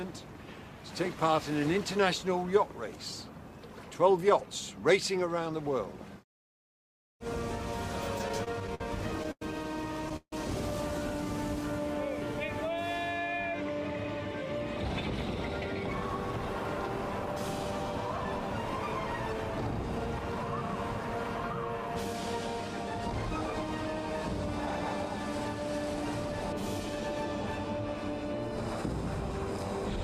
to take part in an international yacht race, 12 yachts racing around the world.